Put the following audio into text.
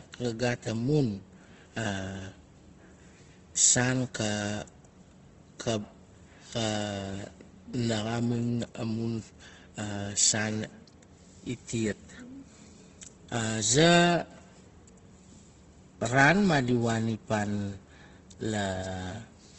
ka gaat amun saan ka naxaam amun saan itiat. Aza raaqn maadi waan la